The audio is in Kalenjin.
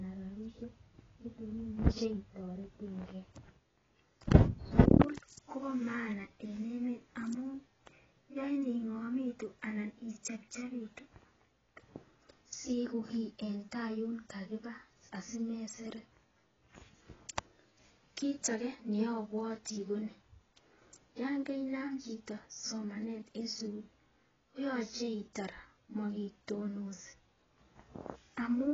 anan rabishek chetun imuche itoretengee. Sukul Kobo maana en emet amun yoin ingomitu anan ichepchepitu siiku kii en tai yun kakiba asimeseret. Kita age nobwotii Koni yon keinam chito somanet en sukul ko yoche itar mokitonosi amun